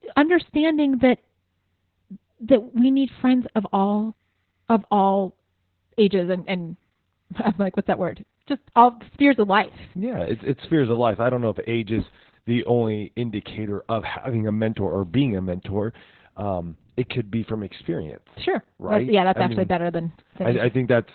understanding that that we need friends of all of all ages and and I'm like what's that word? Just all spheres of life. Yeah, it's it's spheres of life. I don't know if age is the only indicator of having a mentor or being a mentor. Um, it could be from experience. Sure. Right. That, yeah, that's I actually mean, better than. than I, I, think that's